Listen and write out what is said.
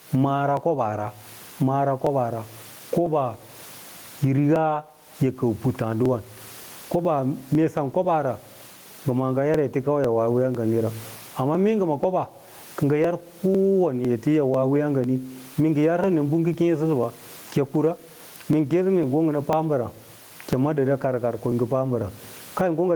mara koɓaara, mara koɓaara koɓaa yi rigaa yi kɚau puttààdiwan kobaa, mee ssem kobaara ngɚ maa ngɚ yar ete kawai yi woa wiiyas nganira, amma mee ngɚ ma kobaa kɚ ngɚ yar kowane ete yi woa wiiyaa ngani, mee ngɚ yarsɚ nɚ bɚ kêê sɚsɚɓa yi kura mee ngɚ kêêsɚ mee ngo ngɚ nɚ pa mbɚràà kɚi ma dɚda kar kar ko yi pa mbɚràà, ngo ngɚ